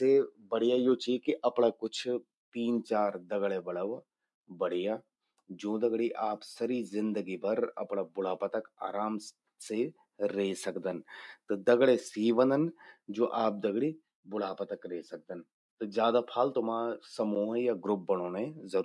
बढ़िया यू चि कि अपणा कुछ तीन चार दगड़्या बणावा।, बढ़िया। जूं दगड़ि आप सरि जिंदगि भर अपणा बुढ़ापा तक आराम से रे सकदन। त दगड़्या सी व्हंदन, ज्वो प दगड़ि बुढ़ापा तक रे सकदन। त ज्यादा फालतू मां समूह या ग्रुप बणौंणे